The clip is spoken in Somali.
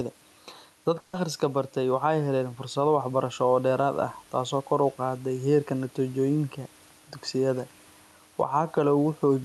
Dadka akhriska bartay waxay heleen fursado waxbarasho oo dheeraad ah, taasoo kor u qaadday heerka natiijooyinka dugsiyada. Waxaa kale oo uu xoojiyey